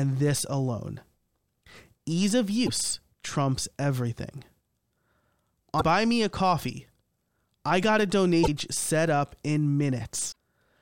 and this alone ease of use trumps everything. Buy Me a Coffee, I got a donation page set up in minutes.